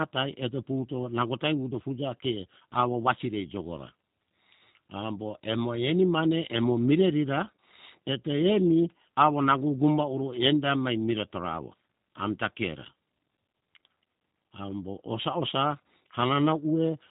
mahata eto puvuto nango uto fuzo ke awo wasiri jogora ambo emo eni mane emo mireri ra eto emi awo nango gumo uro enda mai mire tora awo amta ke ra ambo osa - osa hanana uwe